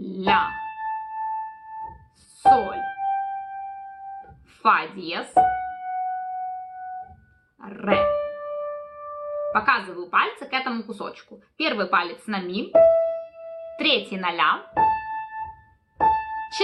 Ля. Соль. Фа диез. Показываю пальцы к этому кусочку. Первый палец на ми, третий на ля,